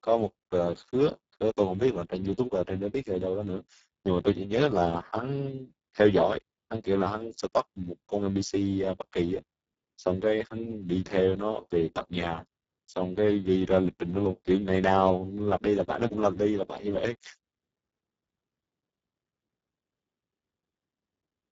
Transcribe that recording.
có một ờ, khứa khứa tôi không biết là trên YouTube và trên Reddit hay đâu đó nữa nhưng mà tôi chỉ nhớ là hắn theo dõi hắn kiểu là hắn stalk một con NPC ờ, bất kỳ á xong cái hắn đi theo nó về tận nhà xong cái ghi ra lịch trình nó luôn kiểu ngày nào lặp đi lặp lại nó cũng lặp đi lặp lại như vậy